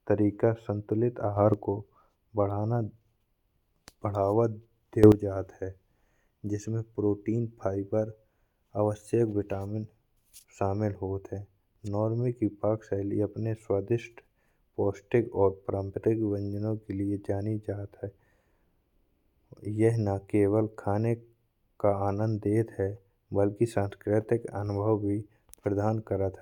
तरीका संतुलित आहार को बढ़ावा और बढ़ावा देते हैं, जिसमें प्रोटीन, फाइबर और आवश्यक विटामिन शामिल होते हैं। नॉर्वे की पाक शैली अपने स्वादिष्ट, पोष्टिक और पारंपरिक व्यंजनों के लिए जानी जाती है। यह न केवल खाने का आनंद देती है बल्कि सांस्कृतिक अनुभव भी प्रदान करती